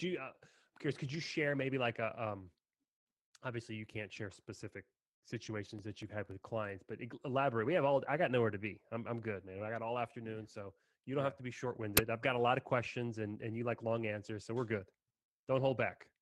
you, uh, I'm curious, could you share maybe like a, um, obviously you can't share specific situations that you've had with clients, but elaborate. We have all, I got nowhere to be. I'm, I'm good, man. I got all afternoon. So you don't have to be short winded. I've got a lot of questions and, and you like long answers. So we're good. Don't hold back.